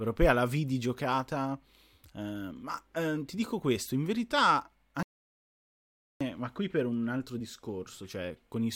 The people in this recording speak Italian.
europea, la vidi giocata. Uh, ma uh, ti dico questo, in verità anche come, ma qui per un altro discorso, cioè con i